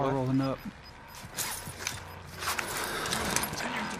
what? rolling up. Continue to